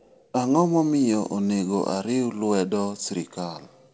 Ang'o momiyo onego ariw lwedo sirkal?